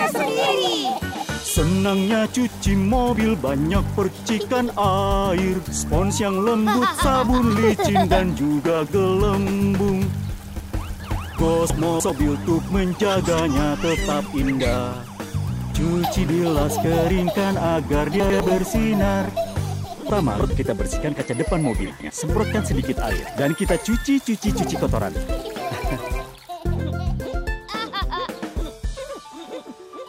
sendiri. Senangnya cuci mobil banyak percikan air Spons yang lembut, sabun licin dan juga gelembung Gosok mobil tuh menjaganya tetap indah Cuci bilas keringkan agar dia bersinar Pertama, kita bersihkan kaca depan mobilnya Semprotkan sedikit air Dan kita cuci, cuci, cuci kotoran